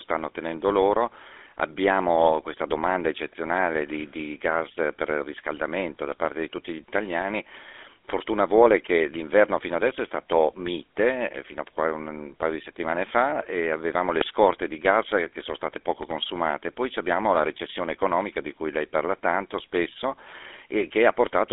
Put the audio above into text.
stanno tenendo loro, abbiamo questa domanda eccezionale di, di gas per riscaldamento da parte di tutti gli italiani Fortuna vuole che l'inverno fino adesso è stato mite, eh, fino a un paio di settimane fa, e avevamo le scorte di gas che sono state poco consumate. Poi abbiamo la recessione economica di cui lei parla tanto spesso e che ha portato